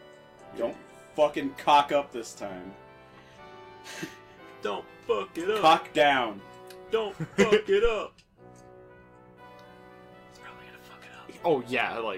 Don't fucking cock up this time. Don't fuck it up. Cock down. Don't fuck it up. It's probably gonna fuck it up. Oh yeah, like